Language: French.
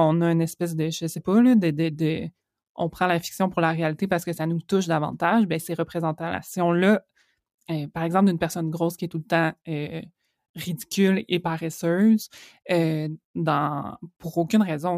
qu'on a une espèce de, je sais pas, de, on prend la fiction pour la réalité parce que ça nous touche davantage, ben ces représentations-là, euh, par exemple, d'une personne grosse qui est tout le temps euh, ridicule et paresseuse, euh, dans, pour aucune raison,